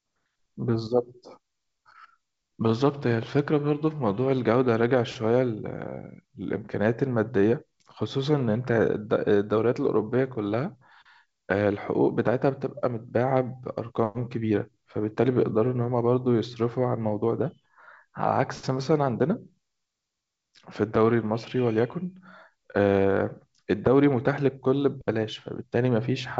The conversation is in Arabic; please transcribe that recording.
بالظبط بالظبط هي الفكرة برضو في موضوع الجودة راجع شوية ل- للإمكانيات المادية خصوصا إن أنت الد- الدوريات الأوروبية كلها آه، الحقوق بتاعتها بتبقى متباعة بأرقام كبيرة فبالتالي بيقدروا إن هما برضو يصرفوا على الموضوع ده على عكس مثلا عندنا في الدوري المصري وليكن آه، الدوري متاح للكل ببلاش فبالتالي مفيش